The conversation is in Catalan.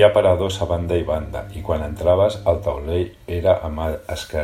aparadors a banda i banda, i quan entraves el taulell era a mà esquerra.